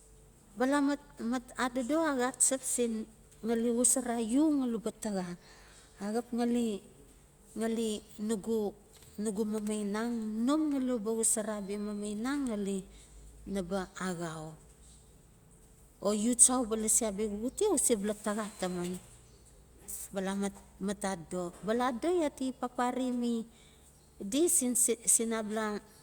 bala matmat adodo axatap siin, ngali xosara iu ngali ba taxa. Axap ngali-ngali nugu-onugu mamainang ngali naba axau. O in tsa uba lasi abia xuxute o u sebula taxa, taman. Bala mat-mat adodo. Bala adodo ia ti paper mi di siin-siin abala